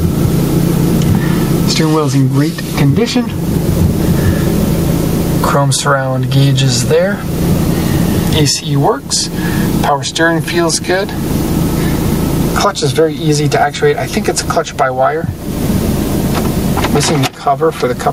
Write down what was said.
Steering wheel's in great condition. Chrome surround gauge is there. AC works. Power steering feels good. Clutch is very easy to actuate. I think it's a clutch by wire. Missing the cover for the cup